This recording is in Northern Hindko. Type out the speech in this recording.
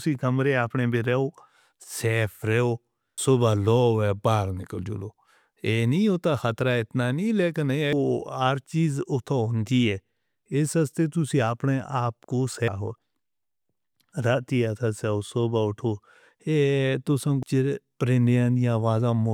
تسی کمرے اپنے بھی رہو سیف رہو۔ صبح لوہ باہر نکل جالو اینہیں اتھا خطرہ اتنا نہیں لیکن ایک ہر چیز اتھا ہندی ہے اس طرح تسی اپنے آپ کو سیف رہو راتھی اتھا سو صبح اتھو تسی جنہوں پریندیاں دیاں آوازاں